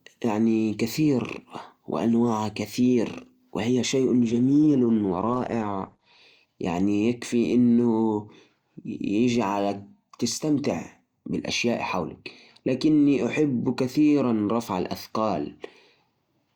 التي تتطلب أكثر قوة بدنية مثل رفع الأثقال وكرة القدم لأنهم يحتاجون مجهود كبير وتحمل عالي بينما الرياضات التي تتطلب أقل قوة بدنية تشمل المشي